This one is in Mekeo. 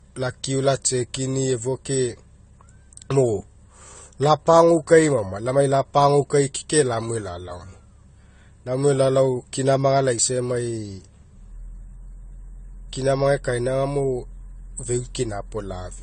lau akiu a check in'i efua ke mo lapagouka, maoma kunai iapagoukai keke lamue lalao, lamue lalao kinamaga laisa emai kina maga ekaina peu kinapuo lafeu.